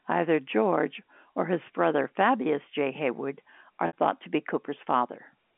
Either George or his brother Fabius J. Haywood are thought to be Cooper's father.